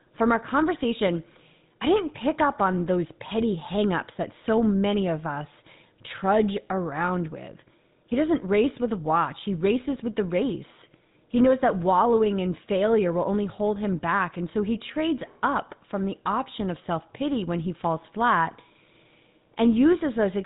From our conversation, I didn't pick up on those petty hangups that so many of us trudge around with. He doesn't race with a watch, he races with the race. He knows that wallowing in failure will only hold him back, and so he trades up from the option of self pity when he falls flat and uses those